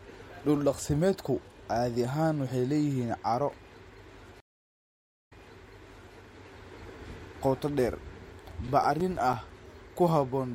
Dhul-daaqsimeedku caadi ahaan waxay leeyihiin carro qoto dheer, bacrin ah oo ku habboon